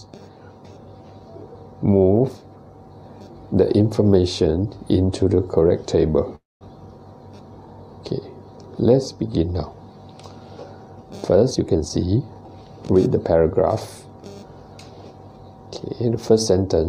move the information into the correct table. Okay, let's begin now. First, you can see, read the paragraph. Okay, the first sentence